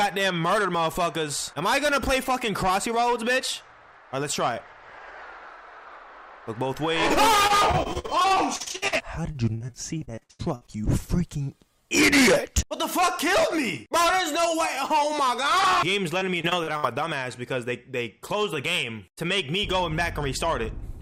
goddamn murdered motherfuckers. Am I gonna play fucking Crossy Roads, bitch? Alright, let's try it. Look both ways. Oh! Oh shit! How did you not see that truck, you freaking idiot? What the fuck killed me? Bro, there's no way. Oh my god. Game's letting me know that I'm a dumbass because they, they closed the game to make me go and back and restart it.